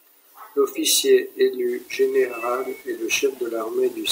L'officier élu général est le chef de l'Armée du